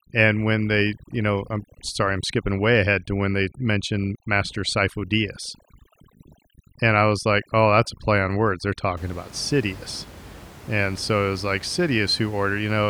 and when they you know i'm sorry i'm skipping way ahead to when they mentioned master sifo and i was like oh that's a play on words they're talking about sidious and so it was like sidious who ordered you know